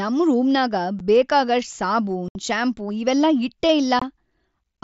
ನಮ್ ರೂಮ್ನಾಗ ಬೇಕಾಗಷ್ಟ್‌ ಸಾಬೂನ್‌, ಶಾಂಪೂ ಇವೆಲ್ಲಾ ಇಟ್ಟೇ ಇಲ್ಲಾ,